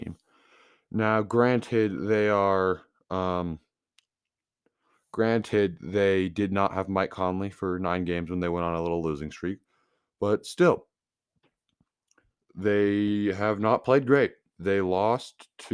team. Now, granted, they are. Um, granted, they did not have Mike Conley for nine games when they went on a little losing streak, but still, they have not played great. They lost